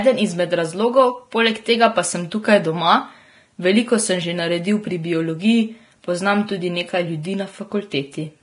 eden izmed razlogov, poleg tega pa sem tukaj doma, veliko sem že naredil pri biologiji, poznam tudi nekaj ljudi na fakulteti.